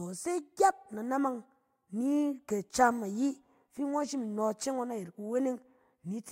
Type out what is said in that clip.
to i se gyat nanamang ni kɛ cam ayi, fi ngɔn shim i nɔ ice ngɔn ayɛt kuweneng, ni tsi